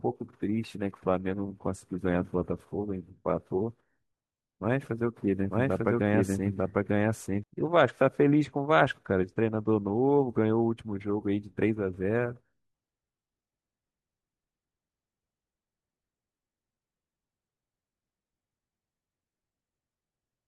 pouco triste, né, que o Flamengo não conseguiu ganhar do Botafogo, ainda empatou. Mas fazer o quê, né? Não dá pra ganhar sempre. E o Vasco, tá feliz com o Vasco, cara? De treinador novo, ganhou o último jogo aí de 3 a zero.